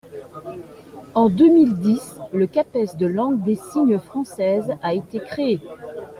En deux mille dix, le CAPES de langue des signes française a été créé.